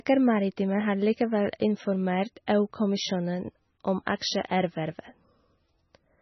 Aker Maritime har likevel informert EU-kommisjonen om aksjeervervet.